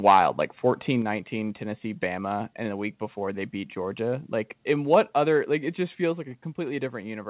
wild. Like 14, 19 Tennessee, Bama, and the week before they beat Georgia. Like in what other like it just feels like a completely different universe